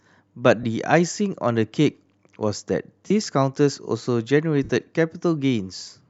but the icing on the cake was that these counters also generated capital gains